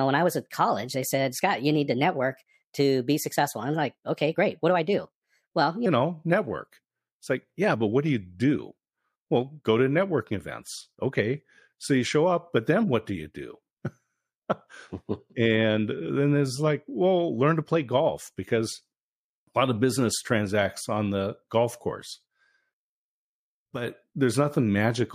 know, when I was at college, they said, Scott, you need to network to be successful. I'm like, okay, great. What do I do? Well, you know, network. It's like, yeah, but what do you do? Well, go to networking events. Okay. So you show up, but then what do you do? and then it's like, well, learn to play golf because a lot of business transacts on the golf course. But there's nothing magical